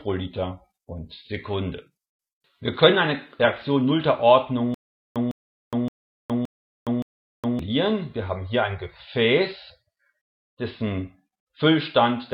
pro Liter und Sekunde. Wir können eine Reaktion nullter Ordnung modellieren. Wir haben hier ein Gefäß dessen Füllstand